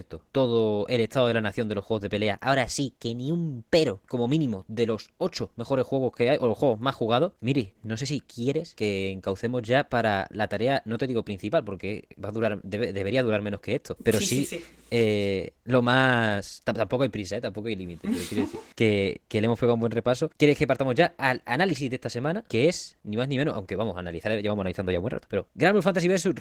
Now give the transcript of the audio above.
cubierto todo el estado de la nación de los juegos de pelea. Ahora sí, que ni un pero, como mínimo, de los 8 mejores juegos que hay, o los juegos más jugados. Miri, no sé si quieres que encaucemos ya para la tarea, no te digo principal, porque va a durar, debería durar menos que esto, pero sí, eh, eh, lo más. Tampoco hay prisa, eh, tampoco hay límite. Quiero decir que, le hemos pegado un buen repaso. ¿Quieres que partamos ya al análisis de esta semana? Que es, ni más ni menos, aunque vamos a analizar, vamos analizando ya buen rato. Pero Gran Blue Fantasy vs.